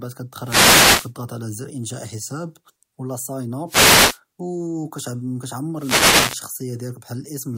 כתדְעַט עלא זר אינשָא חִסאבּ ולא סַיְן אַפּ, וּכתעַמֶר אלמעלוּמאת אלשַּחְצִיָה דיאלק בחאל אלאסְם,